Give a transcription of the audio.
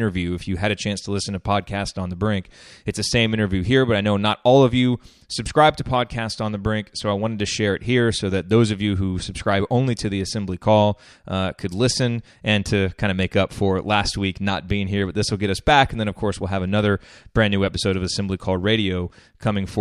interview. If you had a chance to listen to Podcast on the Brink, it's the same interview here, but I know not all of you subscribe to Podcast on the Brink. So I wanted to share it here so that those of you who subscribe only to the assembly call uh, could listen and to kind of make up for last week not being here. But this will get us back. And then, of course, we'll have another brand new episode of Assembly Call Radio coming for